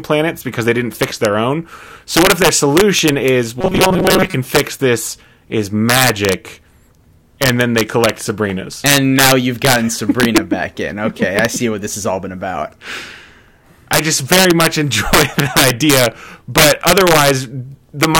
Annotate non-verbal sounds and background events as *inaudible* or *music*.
planets because they didn't fix their own so what if their solution is well the only way we can fix this is magic and then they collect sabrinas and now you've gotten sabrina *laughs* back in okay i see what this has all been about i just very much *laughs* enjoy that idea but otherwise the